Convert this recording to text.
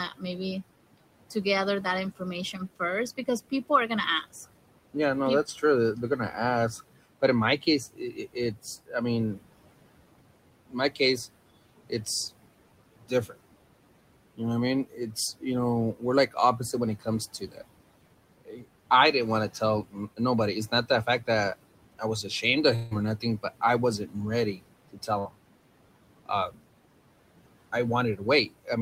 maybe to gather that information first because people are going to ask. Yeah, no, people- that's true. They're going to ask. But in my case, it's, I mean, in my case, it's different. You know what I mean? It's, you know, we're like opposite when it comes to that. I didn't want to tell nobody. It's not the fact that I was ashamed of or nothing, but I wasn't ready to tell him. Um, I wanted to wait. I